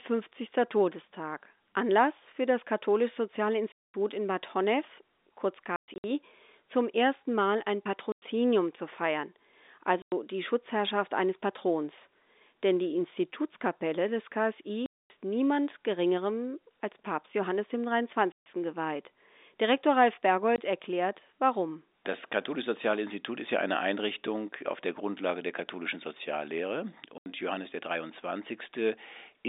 50. Todestag. Anlass für das Katholisch-Soziale Institut in Bad Honnef, kurz KSI, zum ersten Mal ein Patrozinium zu feiern, also die Schutzherrschaft eines Patrons. Denn die Institutskapelle des KSI ist niemand Geringerem als Papst Johannes dem 23. geweiht. Direktor Ralf Bergold erklärt, warum. Das Katholisch-Soziale Institut ist ja eine Einrichtung auf der Grundlage der katholischen Soziallehre und Johannes der 23.